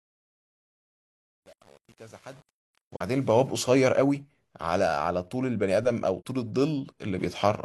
مثلا البواب هو اللي فوق لا هو في كذا حد وبعدين البواب قصير قوي على على طول البني ادم او طول الظل اللي بيتحرك